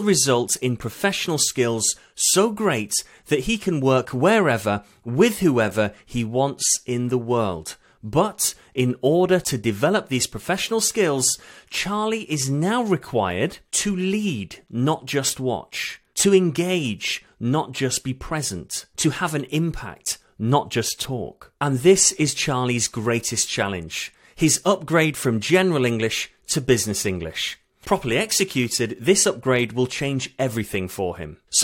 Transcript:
result in professional skills so great that he can work wherever, with whoever he wants in the world. But in order to develop these professional skills, Charlie is now required to lead, not just watch, to engage, not just be present, to have an impact, not just talk. And this is Charlie's greatest challenge his upgrade from general English to business English. Properly executed, this upgrade will change everything for him. So